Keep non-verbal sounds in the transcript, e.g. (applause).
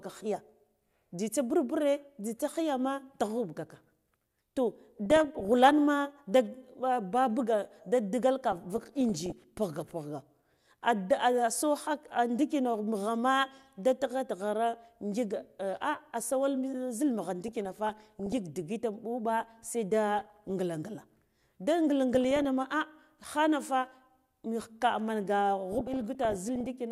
kliya nzitsa burbure nzitse kliya ma da khub ɓugaka toh da khulan ma da babuga da digal ka vuk engine oukhgha pukgha da asokha (hesitation) a cikina mugha ma da tigha tighere ngik ah asawal (hesitation) zhil mugha dikire fa ngik ndigit ɓuɓa seda ngla ngla da ngla ngla yane ah khana fa maghka manga khuɓilgita zhil adikina